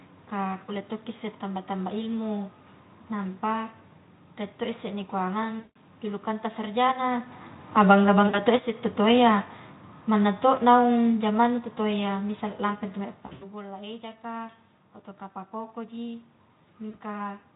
kah kulle tokki isse tambah-tambah ilmu, namapa rie to isse nikuangang julukanta sarjana, abangga-bangga to isse tau toa iya, manna to naung jamanna totoa iya misal lampai intu mae pallu golla ejaka, atauka pakoko ji, mingka